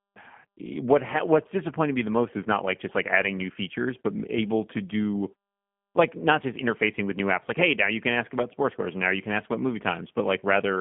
what ha- what's disappointed me the most is not like just like adding new features, but able to do like not just interfacing with new apps. Like, hey, now you can ask about sports scores, and now you can ask about movie times, but like rather